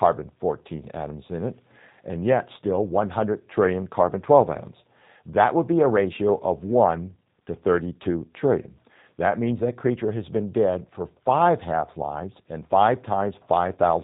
carbon 14 atoms in it, and yet still 100 trillion carbon 12 atoms. That would be a ratio of 1 to 32 trillion. That means that creature has been dead for five half-lives, and 5 times